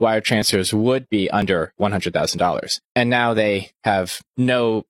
wire transfers would be under $100,000. And now they have no